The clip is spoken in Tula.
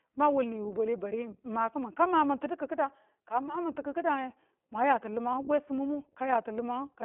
mang wul niwu bwale n m kimin ka mamin timu kikida ka a maminti kikidange mwan yati limangu bwesimu kayati limang